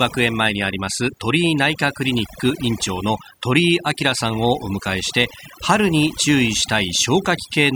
学園前にあります鳥居内科クリニック院長の鳥居明さんをお迎えして春に注意したい消化器系